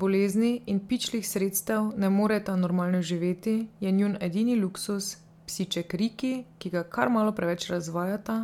bolezni in pičlih sredstev ne moreta normalno živeti, je njun edini luksuz psiček Riki, ki ga kar malo preveč razvajata,